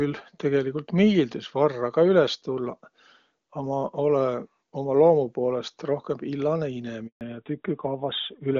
külh tegeligult miildüs varra ka üles tullaq, a ma olõ uma loomu poolõst rohkõmb illanõ inemine ja tükü kavvas